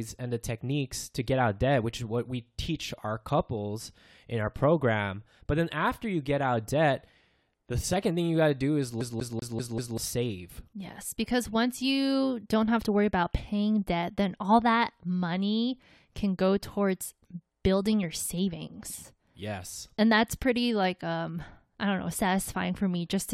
and the techniques to get out debt, which is what we teach our couples in our program. But then after you get out debt, the second thing you got to do is learn save. Yes, because once you don't have to worry about paying debt, then all that money can go towards building your savings. Yes. And that's pretty like um I don't know, satisfying for me just to